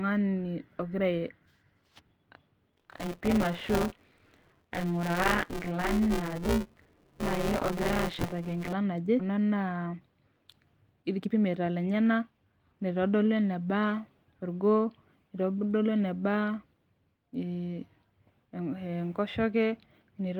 oltungani ogira aipim ashu aingura nkilani naajing'.naaji oogirae ashetaki nkilani naje. ena naa ilikipimeita lenyenak naitodolu eneba. orgoo. naitodolu eneba enkoshoke.